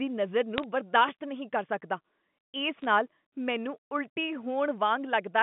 ਦੀ ਨਜ਼ਰ ਨੂੰ ਬਰਦਾਸ਼ਤ ਨਹੀਂ ਕਰ ਸਕਦਾ, ਇਸ ਨਾਲ ਮੈਨੂੰ ਉਲਟੀ ਹੋਣ ਵਾਂਗ ਲੱਗਦਾ